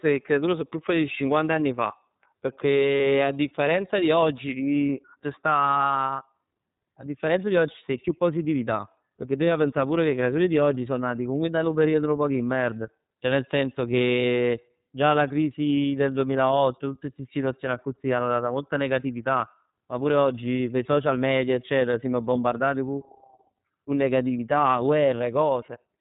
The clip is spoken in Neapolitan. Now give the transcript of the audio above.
ch' 'e creatur so chiù felici cinquant'anni fa, pecchè a differenza di oggi, chi c' sta, a differenza di oggi c' sta chiù positività. Pecchè tu 'a pensa pur ch' 'e creatur di oggi so nati pur dint 'a nu periodo nu poc 'e merd, ceh nel senso che già la crisi del duemilaotto, tutt sti situazion accussì, hanno dato molta negatività. Ma pure oggi cu 'e social media eccetera simm bombardati cu negatività, guerre, cose.